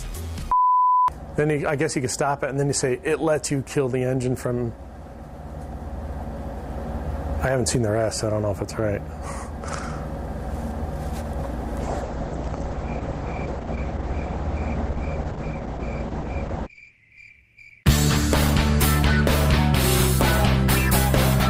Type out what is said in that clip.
Then you, I guess you could stop it and then you say, it lets you kill the engine from I haven't seen the rest. I don't know if it's right.